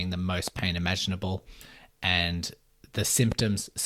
the most pain imaginable. And the symptoms, so